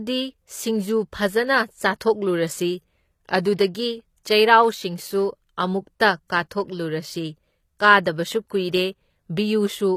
ꯑꯗꯨꯗꯤ ꯁꯤꯡꯖꯨ ꯐꯖꯅ ꯆꯥꯊꯣꯛꯂꯨꯔꯁꯤ, ꯑꯗꯨꯗꯒꯤ ꯆꯩꯔꯥꯎꯆꯤꯡꯁꯨ ꯑꯃꯨꯛꯇ ꯀꯥꯊꯣꯛꯂꯨꯔꯁꯤ, ꯀꯥꯗꯕꯁꯨ ꯀꯨꯢꯔꯦ, ꯚꯤꯌꯨꯁꯨ